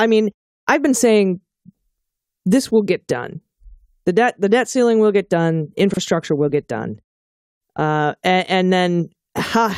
mean, I've been saying this will get done. The debt, the debt ceiling will get done. Infrastructure will get done. Uh, and, and then how